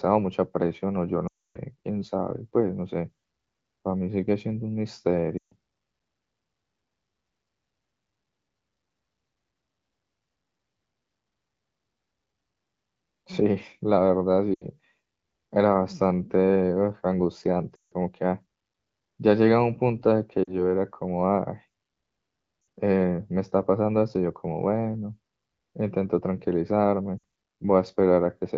mucha presión o yo no sé, quién sabe, pues no sé, para mí sigue siendo un misterio. Sí, la verdad sí, era bastante uf, angustiante como que ah, ya llegaba un punto de que yo era como, ay. eh, me está pasando esto, yo como, bueno, intento tranquilizarme, voy a esperar a que se